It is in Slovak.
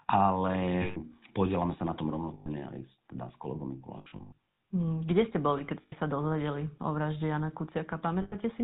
ale podielame sa na tom rovnocene aj s, teda s kolegom Mikulášom. Mm, kde ste boli, keď sa dozvedeli o vražde Jana Kuciaka? Pamätáte si